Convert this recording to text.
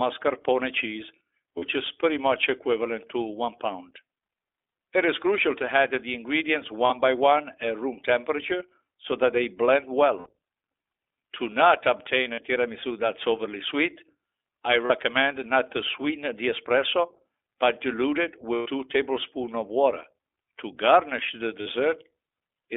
mascarpone cheese, which is pretty much equivalent to one pound. It is crucial to add the ingredients one by one at room temperature so that they blend well to not obtain a tiramisu that's overly sweet, I recommend not to sweeten the espresso, but dilute it with 2 tablespoons of water. To garnish the dessert,